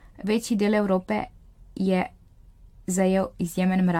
Večji del Evrope je zajel izjemen